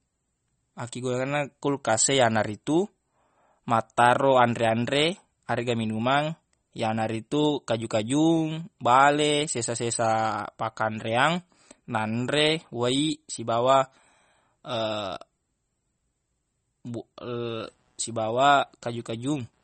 akkigunangenna kulkas e yanaritu mattaro anre-anre aregga minumang yanaritu kaju-kajung bale sesa-sesa pakkanreang nanre wai sibawa sibawa kaju-kajung